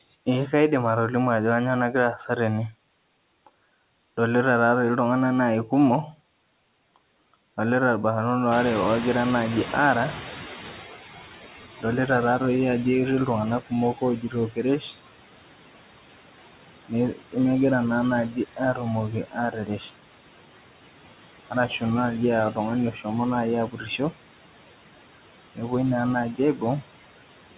Eeh kaidim atolimu ajo kanyoo nagiraasa tene. Adolita taatoi iltung'ana nai kumok, adolita ilbarnot oare ogira naji aara, adolita taatoi ajo etii iltung'ana kumok ojito kirish, nemegira naa naji atumoki atirish. Arashu naji aaoltungani oshomo naji apurrisho nepuoi naa naji aibung',